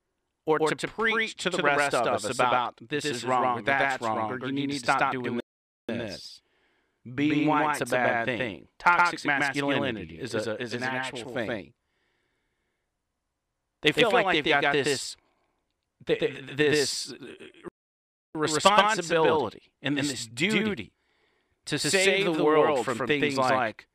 or to preach to the rest of us about this is wrong or that's wrong or you need to stop doing this. Being white's a bad thing. Toxic masculinity is a is an actual thing. They feel like they've got this this responsibility and this duty to save the world from things like